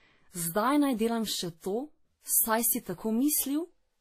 Zdaj naj delam še to, saj si tako mislil?